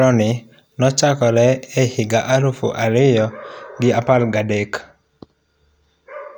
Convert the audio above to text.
paroni nochakre ehiga elufu ariyo gi apar gadek.